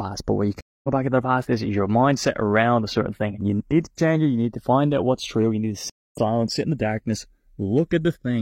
past, but what you go back in the past is your mindset around a certain thing. And you need to change it. You need to find out what's true. You need to sit silence, sit in the darkness, look at the thing,